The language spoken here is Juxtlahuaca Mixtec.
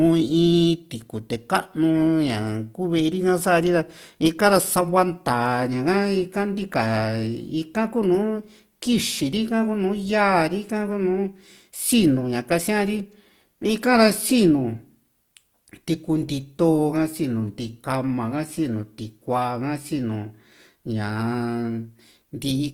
in tikute kanuu ña kuu ve´e ri a sa´ri ika ra savanta ñaa ka ika ntiika ika kuu nùù kixii ri ka kunu yaa ri ika kunu sinuña kasia´ri ika ra sinu ti ku nti´tó ka sinu nti´kama ha sinu tikua ha sinu ña ntii